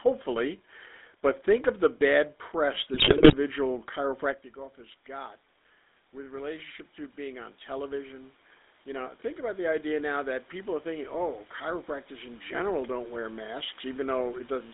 Hopefully, but think of the bad press this individual chiropractic office got with relationship to being on television. You know, think about the idea now that people are thinking, oh, chiropractors in general don't wear masks, even though it doesn't